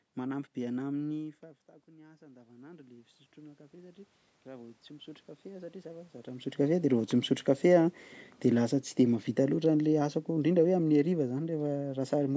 manampy be anahy amin'ny fahavitako ny asa andavanandro le fisotroana kafe satria raha vao tsy misotro kafe aho satria za fa zatra misotro kafe de raha vao tsy misotro kafe aho a de lasa tsy de mahavita loatra an'le asako indrindra hoe amin'ny hariva zany rehefa lasa